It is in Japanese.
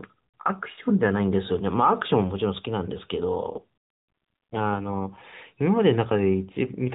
アクションではないんですよね。まあアクションももちろん好きなんですけど、あの、今までの中で一、見た